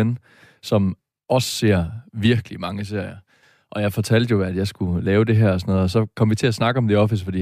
ven, som også ser virkelig mange serier. Og jeg fortalte jo, at jeg skulle lave det her og sådan noget, og så kom vi til at snakke om The Office, fordi